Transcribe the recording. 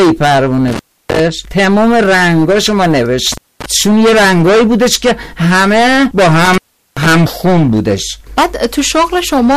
پروانه بودش تمام رنگاشو ما نوشتم چون یه رنگایی بودش که همه با هم همخون بودش بعد تو شغل شما